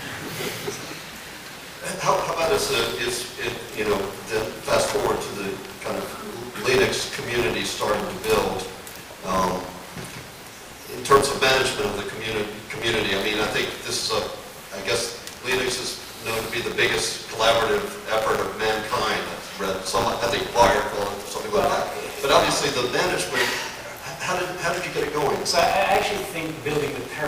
How, how about as is it, you know, then fast forward to the kind of Linux community starting to build. Um, in terms of management of the community, community, I mean, I think this is a, I guess Linux is known to be the biggest collaborative effort of mankind. I've read some, I think Wired called it something like that. But obviously the management how did, how did you get it going? So I actually think building the